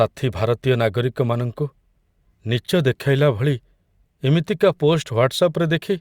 ସାଥୀ ଭାରତୀୟ ନାଗରିକମାନଙ୍କୁ ନୀଚ ଦେଖାଇଲା ଭଳି ଏମିତିକା ପୋଷ୍ଟ ହ୍ୱାଟ୍ସଆପ୍‌ରେ ଦେଖି